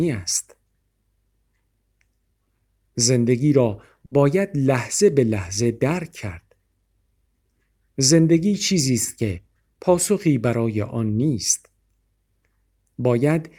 است. زندگی را باید لحظه به لحظه درک کرد. زندگی چیزی است که پاسخی برای آن نیست باید